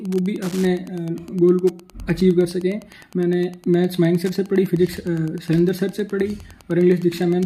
वो भी अपने गोल को अचीव कर सकें मैंने मैथ्स माइंड सर से पढ़ी फिजिक्स शैलेंद्र सर से पढ़ी और इंग्लिश दीक्षा मैम